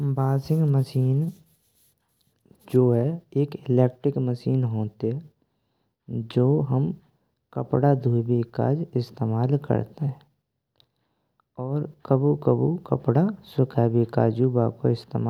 Washing machine जो है एक इलेक्ट्रिक मशीन होतये। जो हम कपड़ा धोयेवे काज इस्तेमाल करत्येइन, और कबौ कबौ कपड़ा सुखावे काज इस्तेमाल